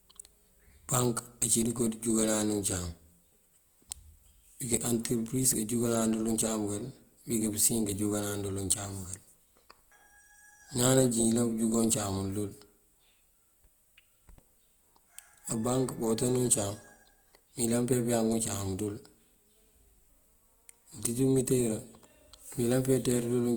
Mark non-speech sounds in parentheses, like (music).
Bank ací dinko ndëjúkanai uncáam. Yí antëpëriz kanjúkanan dël uncáam uwël, wí bíki nasiyën kanjúkanan dël uncáam uwël, (noise) ñaan najín ayëlan kanjúkanan uncáam wul dël. (noise) á bank bawëtaniw uncáam mëyëlan pëyá pëyank uncáam dël. Mënţíj umitira mëyëlan pëyá eţeeţ